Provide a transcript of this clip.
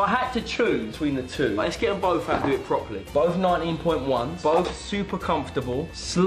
I had to choose between the two, let's get them both out and do it properly. Both 19.1s, both super comfortable,